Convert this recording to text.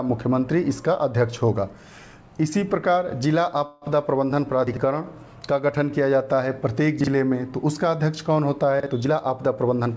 मुख्यमंत्री इसका अध्यक्ष होगा इसी प्रकार जिला आपदा प्रबंधन प्राधिकरण का गठन किया जाता है प्रत्येक जिले में तो उसका अध्यक्ष कौन होता है तो जिला आपदा प्रबंधन